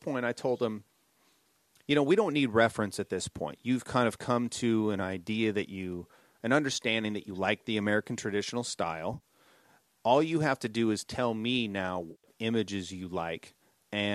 point, I told him, you know, we don't need reference at this point. You've kind of come to an idea that you, an understanding that you like the American traditional style. All you have to do is tell me now what images you like,